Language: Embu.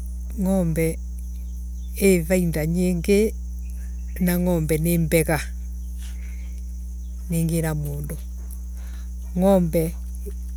Ngombe ii raida nyingi na ngombe ni mbega ningiira mundu. Ngombe